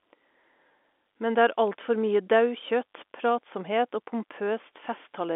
Men det er alt for mye daukjøtt, pratsomhet og pompøst festtaleri